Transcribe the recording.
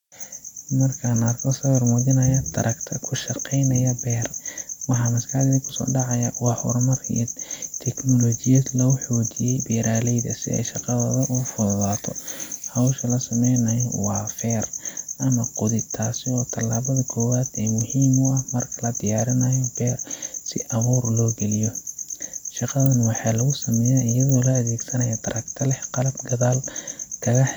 Marka aan arko sawir muujinaya tractor ku shaqaynaya beer, waxa maskaxdayda ku soo dhaca horumar iyo tignoolajiyad lagu xoojiyey beeraleyda si ay shaqadooda u fududaato. Hawsha la sameynayo waa feer ama qodid, taas oo ah talaabada koowaad ee muhiimka ah marka la diyaarinayo beer si abuur loo geliyo. Shaqadan waxaa lagu sameeyaa iyadoo la adeegsanayo tractor leh qalab gadaal kaga